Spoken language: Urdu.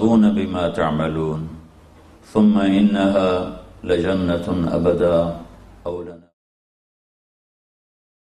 بما تعملون ثم إنها لجنة أبدا أو لنار أبدا وقال